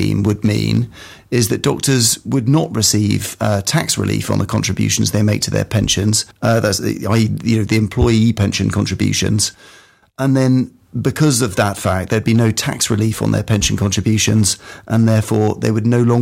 scheme would mean is that doctors would not receive uh, tax relief on the contributions they make to their pensions. Uh, that's the, I, you know, the employee pension contributions, and then because of that fact, there'd be no tax relief on their pension contributions, and therefore they would no longer